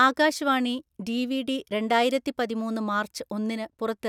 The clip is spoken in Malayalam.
ആകാശ് വാണി ഡിവിഡി രണ്ടായിരത്തി പതിമൂന്ന്‌ മാര്‍ച്ച് ഒന്നിന് പുറത്തിറങ്ങി.